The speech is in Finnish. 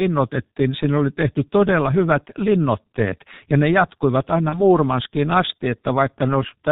linnoitettiin. Siinä oli tehty todella hyvät linnoitteet ja ne jatkuivat aina Muurmanskiin asti, että vaikka ne olisi